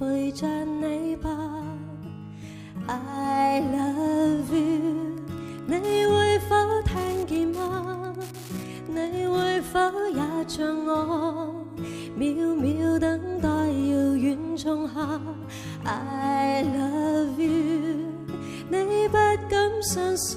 陪着你吧。也像我，渺渺等待遥远仲夏。I love you，你不敢相信